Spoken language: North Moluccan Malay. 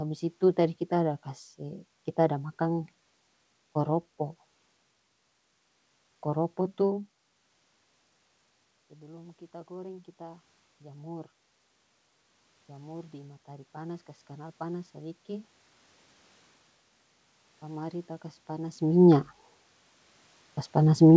Abis itu tadi kita ada kase kita ada makang koropo koropo tu sebelum kita goreng kita jamur jamur di matahari panas kas kanal panas sadiki kamari ta kase panas minya kase panas minya